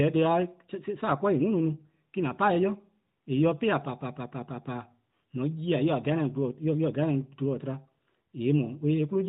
:en 'ye-a deh+-a 'sama:-'korbuh+ :mm' no me-: :an 'pa-dih 'i, :yee' :mor en 'pih :pa :paaa:, :mor :on 'ye-ih en :taa 'geh glu tba, :yee' en 'kwli